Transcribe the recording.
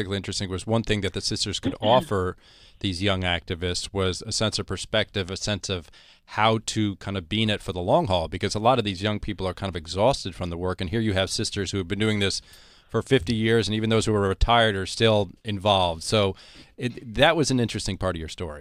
particularly interesting was one thing that the sisters could offer these young activists was a sense of perspective, a sense of how to kind of be in it for the long haul, because a lot of these young people are kind of exhausted from the work. And here you have sisters who have been doing this for 50 years, and even those who are retired are still involved. So it, that was an interesting part of your story.